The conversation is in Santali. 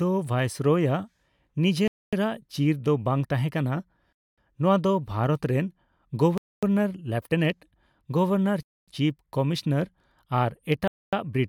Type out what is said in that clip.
ᱫᱚ ᱵᱷᱟᱭᱥᱚᱨᱚᱭ ᱟᱜ ᱱᱤᱡᱮᱨᱟᱜ ᱪᱤᱨ ᱫᱚ ᱵᱟᱝ ᱛᱟᱦᱮᱸᱠᱟᱱᱟ; ᱱᱚᱣᱟ ᱫᱚ ᱵᱷᱟᱨᱚᱛ ᱨᱮᱱ governor, lieutenant governor, chief commissioner ᱟᱨ ᱮᱴᱟᱜ